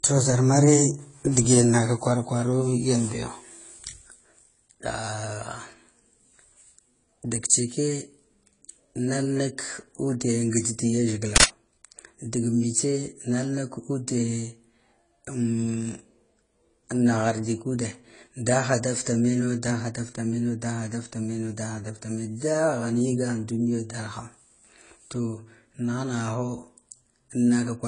Yo zar mare ndige naka kwar kwaro ndiken bi yo alih tiske nati nig ude gigh di yazagila dik mitse nal nig ude an naghar di ka ude daha da fata meno daha da fu ta mena daghan yiga duniyo daha to nigha nigha ho innaka